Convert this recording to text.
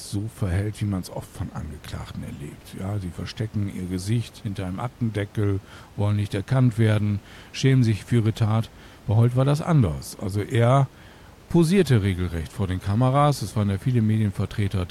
so verhält, wie man es oft von Angeklagten erlebt. Ja, sie verstecken ihr Gesicht hinter einem Aktendeckel, wollen nicht erkannt werden, schämen sich für ihre Tat. Bei Holt war das anders. Also er posierte regelrecht vor den Kameras, es waren ja viele Medienvertreter